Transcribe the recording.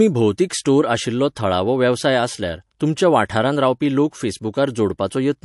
भौतिक स्टोर आशिल्लो थळावो वेवसाय आसल्यार, तुमच्या वाठारांत रावपी लोक फेसबूकार 'जोडपाचो' यत्न